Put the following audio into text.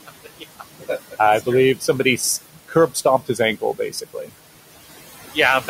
yeah. I believe true. somebody curb stomped his ankle, basically. Yeah, a